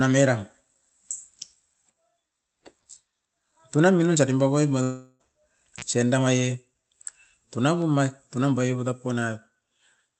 tunai oiram. Tunan minom saitim papoit maton ois anda mai e tunapum bain tuna bain oit a punai.